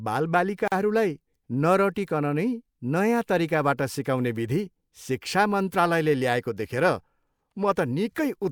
बालबालिकाहरूलाई नरटिकन नै नयाँ तरिकाबाट सिकाउने विधि शिक्षा मन्त्रालयले ल्याएको देखेर म त निकै